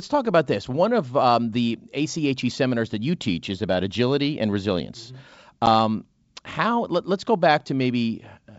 talk about this. One of um, the ACHE seminars that you teach is about agility and resilience. Mm-hmm. Um, how let, us go back to maybe